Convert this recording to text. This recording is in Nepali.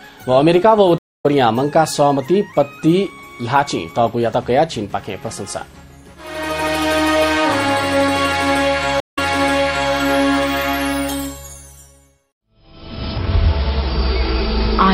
व अमेरिका व कोरिया मङ्का सहमति पत्ती लाची तको यातकया छिन पाके प्रशंसा